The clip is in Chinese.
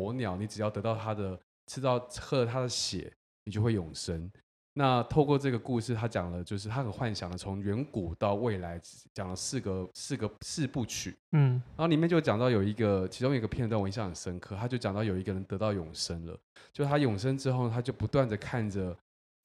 鸟，你只要得到它的吃到喝了它的血，你就会永生。那透过这个故事，他讲了，就是他很幻想的从远古到未来，讲了四个四个四部曲，嗯，然后里面就讲到有一个，其中一个片段我印象很深刻，他就讲到有一个人得到永生了，就他永生之后，他就不断的看着